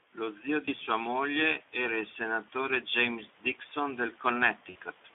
Lo zio di sua moglie era il senatore James Dixon del Connecticut.